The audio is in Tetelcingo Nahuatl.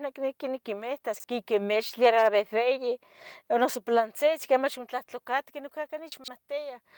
nic niqui niquimitas, quiquimichtli no behbeyi noso plantzitzi quemach otlahtli catqui nechmohtia,